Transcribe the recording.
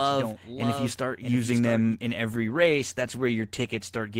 that you don't love, and if you start using them in every race, that's where your tickets start